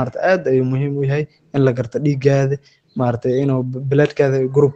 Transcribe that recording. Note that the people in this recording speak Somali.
maargtay aad ayu muhim u yahay ini lakartoh deegathi maargtay ini blood group